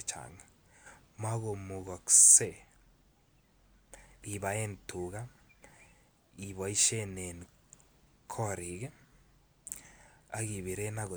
chechang mokomukokse ibaen tuga iboisien en korik ak ibiren